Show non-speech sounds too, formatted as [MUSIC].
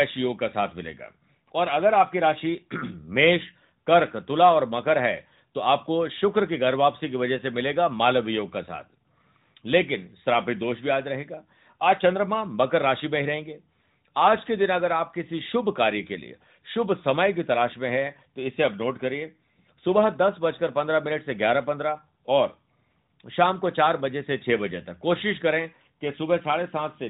वैश्य योग का साथ मिलेगा और अगर आपकी राशि [CLEARS THROAT] मेष कर्क तुला और मकर है तो आपको शुक्र की घर वापसी की वजह से मिलेगा मालव योग का साथ लेकिन श्रापित दोष भी याद रहेगा आज चंद्रमा मकर राशि में ही रहेंगे आज के दिन अगर आप किसी शुभ कार्य के लिए शुभ समय की तलाश में है तो इसे अब नोट करिए सुबह दस बजकर पंद्रह मिनट से ग्यारह पंद्रह और शाम को चार बजे से छह बजे तक कोशिश करें कि सुबह साढ़े सात से